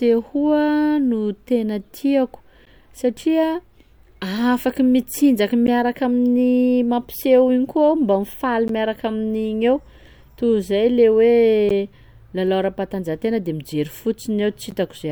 fampisehoa no tena tiako satria afaky mitsinjaky miaraka amin'ny mampiseho igny koa aho mba ho faly miaraka amin'igny eo toy zay le hoe lalao ara-patanjahantena de mijery fotsiny eo tsy hitako zay